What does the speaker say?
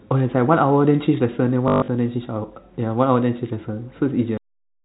oh yeah it's like one hour then change lesson then one lesson then change hour ya one hour then change lesson so it's easier